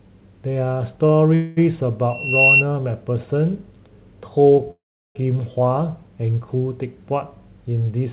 there are stories about Ronald Macpherson Toh Kim Hwa and Khoo Teck Puat in this